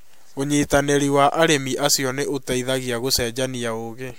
ũnyitanĩri wa arĩmi acio nĩ ũteithagia gũcenjania ũũgi.